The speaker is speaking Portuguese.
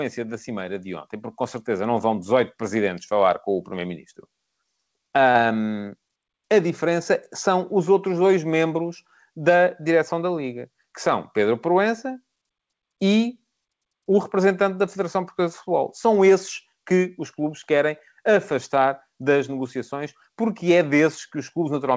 sequência da cimeira de ontem, porque com certeza não vão 18 presidentes falar com o Primeiro-Ministro. Um, a diferença são os outros dois membros da direção da Liga, que são Pedro Proença e o representante da Federação Portuguesa de Futebol. São esses que os clubes querem afastar das negociações, porque é desses que os clubes naturalmente